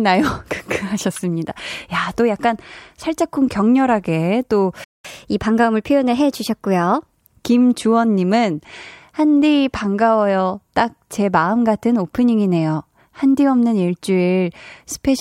있나요? 크크 하셨습니다. 야, 또 약간 살짝쿵 격렬하게 또 이 반가움을 표현을 해 주셨고요. 김주원 님은 한디 반가워요. 딱 제 마음 같은 오프닝이네요. 한디 없는 일주일 스페셜